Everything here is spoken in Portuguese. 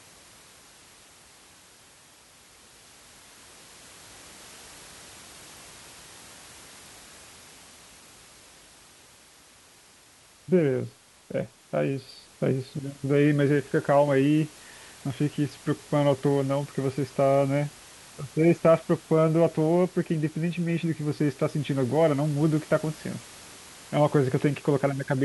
Beleza. É, faz, faz isso mesmo daí, mas aí fica calmo aí. Não fique se preocupando à toa, não, porque você está, né? Você está se preocupando à toa, porque independentemente do que você está sentindo agora, não muda o que está acontecendo. É uma coisa que eu tenho que colocar na minha cabeça